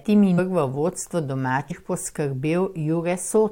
minuti prvo vodstvo domačih poskrbel Jure